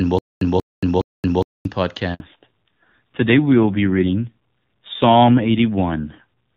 and podcast. Today we will be reading Psalm 81